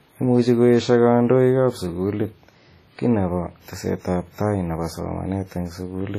Imuch koesho kandoik ab sukulit ki nebo teset ab tai nebo somanet eng sukuli